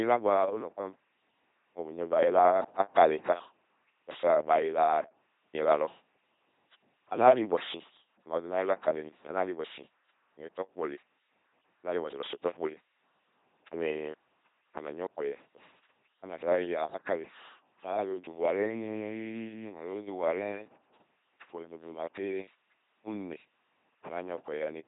yila ábua ówó nɔ̀ku ámi mò bú nyo bàa yila ákà lèe ká, kása ba yila ila lɔ, à náa ɖi bɔ̀sì, ùŋò màa ɖò nàáa yila ákà lèe nùú ù màa ɖi bɔ̀sì nyo tɔ̀kpo lèe. ù nàáa ɖi bɔ̀sì lɔ so tɔ̀kpo lèe úni à nyó ɔ̀kɔ̀yɛ úni à nà zá yilià ákà lèe. à nàáa zo dúhùà tò dò ìgbè màaké úni nè, à nàáa nyo ɔ̀kɔ̀yɛ anikɛ́